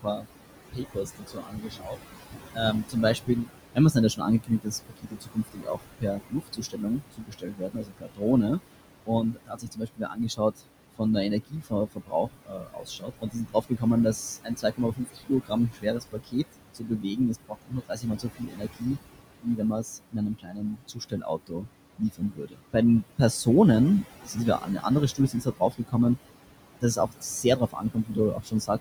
paar Papers dazu angeschaut. Ähm, zum Beispiel, Amazon hat ja schon angekündigt, dass Pakete zukünftig auch per Luftzustellung zugestellt werden, also per Drohne. Und da hat sich zum Beispiel wer angeschaut, von der Energieverbrauch äh, ausschaut. Und die sind draufgekommen, dass ein 2,5 Kilogramm schweres Paket zu bewegen ist, braucht 130 mal so viel Energie, wie wenn man es in einem kleinen Zustellauto liefern würde. Bei den Personen, das ist ja eine andere Studie, ist da gekommen, dass es auch sehr darauf ankommt, wie du auch schon sagst,